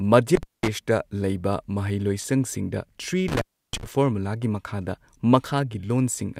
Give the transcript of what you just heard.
ꯃꯙ꯭ꯌ ꯄ꯭ꯔꯗꯦꯁꯇ ꯂꯩꯕ ꯃꯍꯩ ꯂꯣꯏꯁꯪꯁꯤꯡꯗ ꯊ꯭ꯔꯤ ꯐꯣꯔꯃꯨꯂꯥꯒꯤ ꯃꯈꯥꯗ ꯃꯈꯥꯒꯤ ꯂꯣꯟꯁꯤꯡ